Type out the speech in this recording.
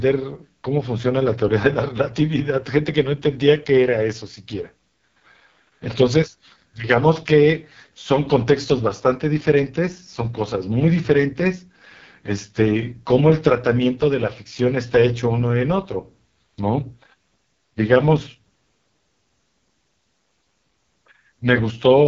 cómo funciona la teoría de la relatividad, gente que no entendía qué era eso siquiera. Entonces, digamos que son contextos bastante diferentes, son cosas muy diferentes este, cómo el tratamiento de la ficción está hecho uno en otro, ¿no? Digamos, me gustó